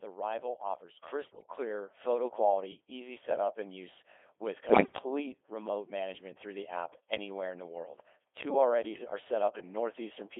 The Rival offers crystal clear photo quality, easy setup and use with complete remote management through the app anywhere in the world. Two already are set up in Northeastern